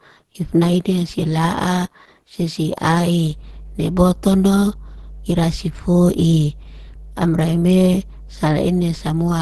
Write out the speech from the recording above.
ifnai nesi la'a sisi'ai, ne botono irasifu'i. Amre me sal'ine samu'a